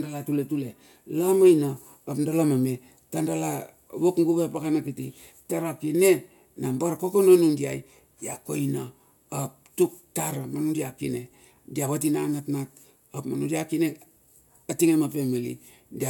dala tule tule. La ma ina ap dala ma me tar dala wok guve a pakana kiti. Tara kine na bar kokono nudiai ia koina ap tuk tar manu dia kine diawatina anatnat ap manudia kine atinge na family dia